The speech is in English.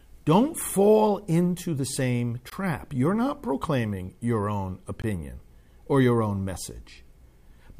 don't fall into the same trap. You're not proclaiming your own opinion or your own message.